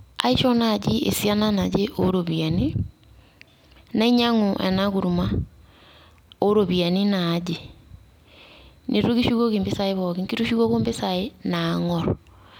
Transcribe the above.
aishoo naji esiana naje o ropiyiani nainyang'u ena kurma o ropiyiani naaje. Neitu kishukoki impisai pookin kitushukoko mpisai naang'or.